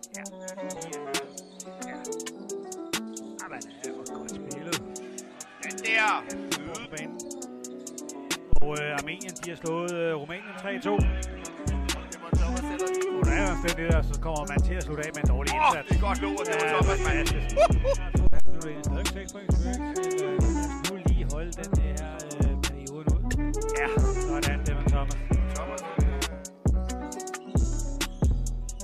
Ja Ja Ah, man er jo godt spillet Den der Ude banen og øh, Armenien, de har slået øh, Rumænien 3-2. Det er jo fedt, og så kommer man til at slutte af med en dårlig indsats. oh, det er godt lort, det var Thomas, mand. To og et halvt minutter ind, stadig 6 point Nu lige holde den her øh, periode ud. Ja, sådan, det var Thomas. Thomas,